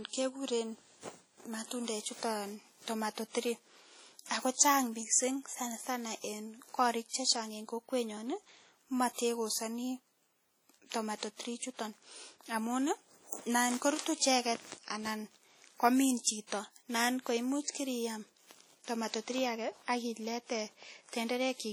keguren matundechuton tomatotirii ago chang missing sanasana en korik chechang en kokwenyon ko matekosani tomatotirii ichuton. Amun nan korutu ichegen anan komin chito anan ko imuch kiriam tomatotirii age ak ilete tenderekyik